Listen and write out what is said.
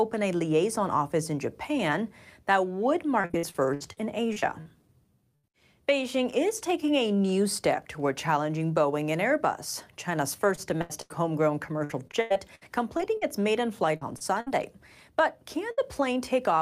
open a liaison office in Japan that would mark its first in Asia. Beijing is taking a new step toward challenging Boeing and Airbus, China's first domestic homegrown commercial jet, completing its maiden flight on Sunday. But can the plane take off